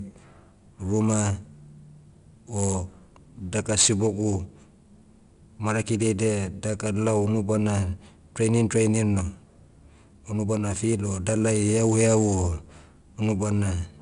ruma, o daka sibogu, marakidia edia daka lao nubana, training training o, unubana fil o dalai heau heau o, unubana,